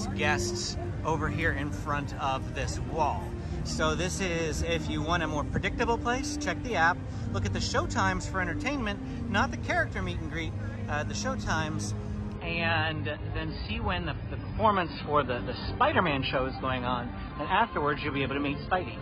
guests over here in front of this wall. So this is, if you want a more predictable place, check the app. Look at the show times for entertainment, not the character meet and greet, uh, the show times and then see when the, the performance for the, the Spider-Man show is going on. And afterwards, you'll be able to meet Spidey.